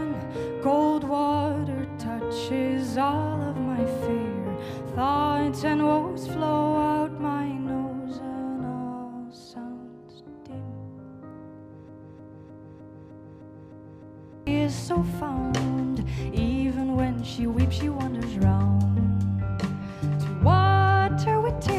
cold water touches all of my fear. Thoughts and woes flow out my nose, and all sounds dim. she is so found. To water with tears